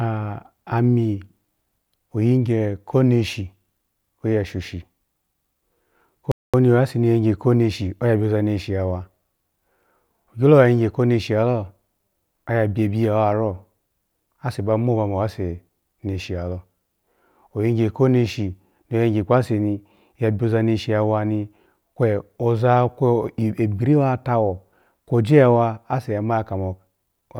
ami oyigye ko neshi oya shoshi komi ase ni ya yigyye koneshi oya biyoza neshi ya wa, ogyolo ya yigye koneshi lalo, oya byebi yawa ro, ase bamo, bamowase neshi lalo, oyigye koneshi no ya yigye kpaseni ya biyo zaneshi wani, kwe ozao gbiri ya wa tawo, kwoji yawa ase ya ma kamo,